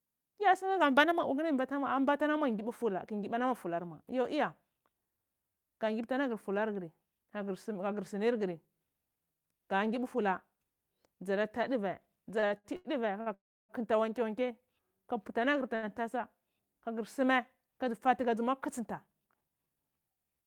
iya ki mbata nomur kuna go mbati ah mbati tu ngimbwi allam war fukar muay o iya ka gimbti alagor pular guri kagur sunor guri ga gim bwi fula dzada ta duvai ɗza ti duwai kagu kitsimta wanke wanke ha puter naghe tumm ata ntasu gagursumai ka putar naghe tum ata nbasa gagursumai ka ɗzi fatu tum ka ɗzi lika krisinta